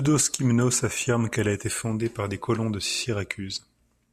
Pseudo-Skymnos affirme qu'elle a été fondée par des colons de Syracuse.